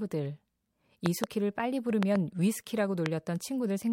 친구들, 이수키를 빨리 부르면 위스키라고 놀렸던 친구들